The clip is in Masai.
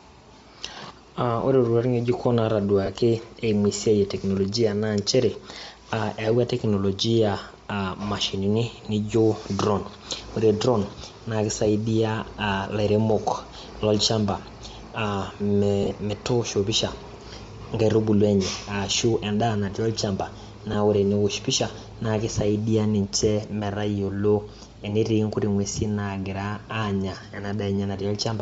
Aa ore iroruat ng'ejuko naataduaki eeimu esiai e technologia naa inchere eyau imashinini naaijio ine dron ore dron naa keisaidia aa ilairemok loonchamba metoosho pisha inkaitubulu enye ashua inkaitubulu olchamba naa teneosh pisha naa keisaidia ninche metayiolo enetii inkuti ng'esin naagira anya ena daa enye natii olchamba